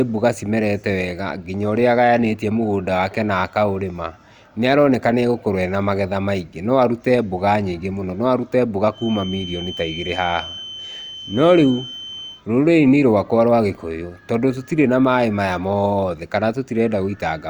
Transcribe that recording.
mbũga cimerete wega, ngina ũrĩa agayanĩtie mũgũnda wake na akaũrĩma, nĩ aroneka nĩegũkwo ena magetha maingĩ, no arute mbũga nyingĩ mũno, no arute mbũga kuma mirioni ta igĩrĩ haha. No rĩu rũrĩrĩ-inĩ rwakwa rwa gĩkũyũ, tondũ tũtirĩ na maĩ maya mothe, kana tũtirenda gũitanga